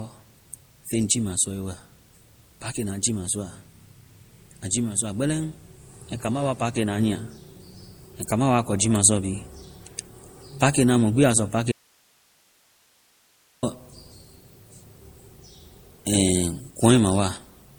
feŋ jiimasɔe wa. Pakena jiimasɔa. A jiimasɔa gbɛlɛŋ. Kɛ kambá wa pakena nyia. Kɛ kambá wa kɔ jiimasɔa bi. Pakena, mɔ gbi a sɔ pakena ɛŋ kɔŋɛ ma wa.